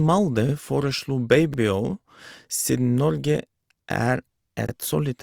Malde foreslo "Babyoil", siden Norge er et så lite